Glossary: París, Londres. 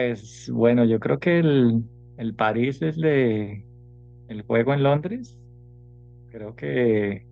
Pues bueno, yo creo que el, el París desde el juego en Londres, creo que